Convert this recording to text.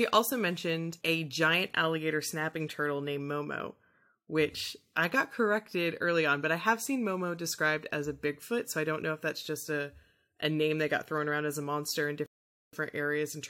also mentioned a giant alligator snapping turtle named Momo, which I got corrected early on, but I have seen Momo described as a Bigfoot, so I don't know if that's just a a name that got thrown around as a monster in different areas